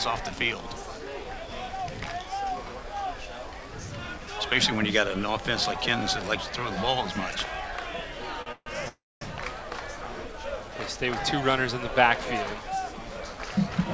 off the field, especially when you got an offense like Kenton that likes to throw the ball as much. They stay with two runners in the backfield.